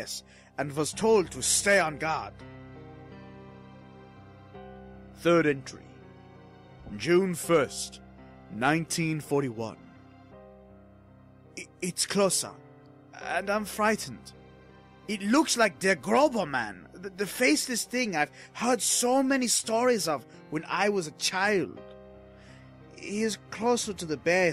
and was told to stay on guard. Third entry June 1st, 1941. I it's closer, and I'm frightened. It looks like the Grobo Man, the, the faceless thing I've heard so many stories of when I was a child. He is closer to the base